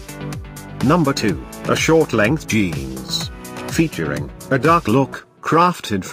Number 2, a short length jeans. Featuring, a dark look, crafted